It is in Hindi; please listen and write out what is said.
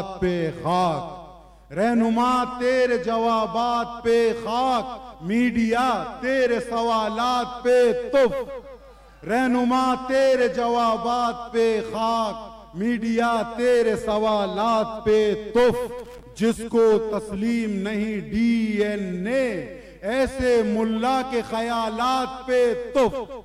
पे खाक रहनुमा तेरे जवाबात पे खाक मीडिया तेरे सवालात पे तुफ रहनुमा तेरे जवाबात पे खाक मीडिया तेरे सवालात पे तुफ जिसको तस्लीम नहीं डीएनए ऐसे मुल्ला के ख्यालात पे तुफ